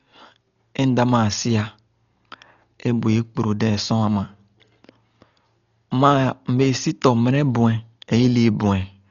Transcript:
é mda maa si-a é bu ikpuru dẽẽm sor ãmã, mbee si tɔ menebue, é ilii bue,